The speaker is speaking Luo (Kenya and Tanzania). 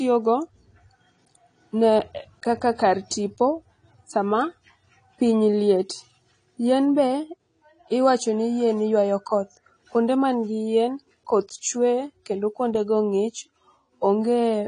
go ne kaka kar tipo sama piny liet. Yien be iwacho ni yien ywayo koth kuonde man gi yien koth chwe kendo kuonde go ng'ich onge